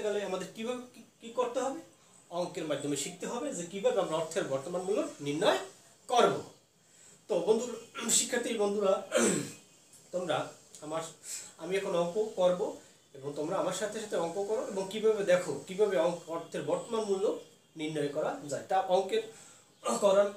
গেলে আমাদের কীভাবে কী করতে হবে অঙ্কের মাধ্যমে শিখতে হবে যে কীভাবে আমরা অর্থের বর্তমান মূল্য নির্ণয় করবো তো বন্ধু শিক্ষার্থী বন্ধুরা তোমরা আমার আমি এখন অঙ্ক করব এবং তোমরা আমার সাথে সাথে অঙ্ক করো এবং কিভাবে দেখো কিভাবে অঙ্ক অর্থের বর্তমান মূল্য নির্ণয় করা যায় তা অঙ্কের করার